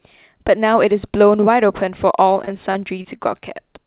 but now it is blown wide open for all and sundry to gawk at